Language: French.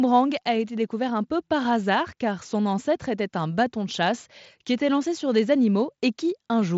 boomerang a été découvert un peu par hasard car son ancêtre était un bâton de chasse qui était lancé sur des animaux et qui, un